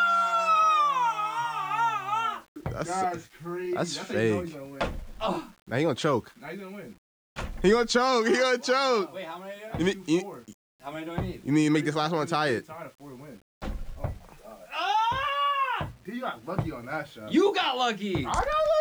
That's, that's crazy. That's, that's fake. Now you gonna choke. Now you gonna win. He gonna choke. He gonna wow. choke. Wait, how many? You, need, you, how many do I need? You need to make this last one tie it. Tied at four to win. Oh my god. Oh! He got lucky on that shot. You got lucky. I got lucky.